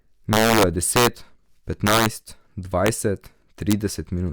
Minilo je deset, petnajst, dvajset, trideset minut.